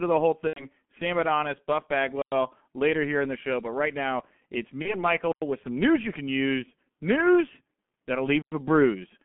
to the whole thing. Sam Adonis, Buff Bagwell later here in the show. But right now, it's me Michael with some news you can use. News that'll leave a bruise.